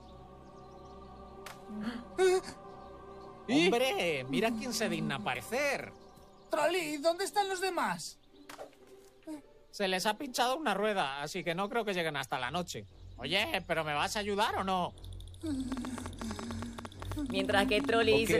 Eh, ¡Hombre! ¡Mira quién se digna aparecer! Trolly, ¿Dónde están los demás? Se les ha pinchado una rueda, así que no creo que lleguen hasta la noche. Oye, ¿pero me vas a ayudar o no? Mientras que Trolly se